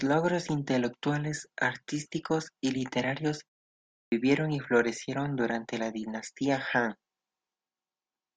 logros intelectuales, artísticos y literarios revivieron y florecieron durante la dinastía Han.